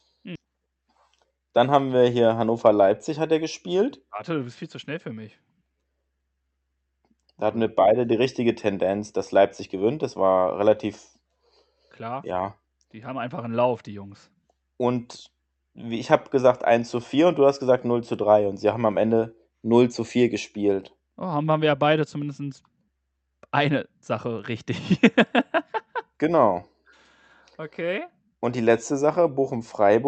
Hm. Dann haben wir hier Hannover-Leipzig hat er gespielt. Warte, du bist viel zu schnell für mich. Da hatten wir beide die richtige Tendenz, dass Leipzig gewinnt. Das war relativ klar. Ja. Die haben einfach einen Lauf, die Jungs. Und ich habe gesagt 1 zu 4 und du hast gesagt 0 zu 3 und sie haben am Ende 0 zu 4 gespielt. Oh, haben, haben wir ja beide zumindest eine Sache richtig. genau. Okay. Und die letzte Sache, Bochum-Freiburg.